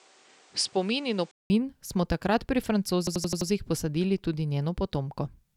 V spomin in opomin smo takrat pri Francozih posadili tudi njeno potomko.